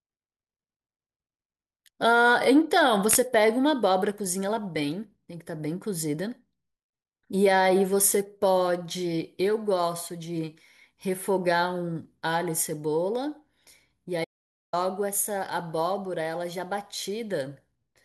Ah, então, você pega uma abóbora, cozinha ela bem, tem que estar bem cozida. E aí você pode, eu gosto de refogar um alho e cebola. E aí jogo essa abóbora, ela já batida,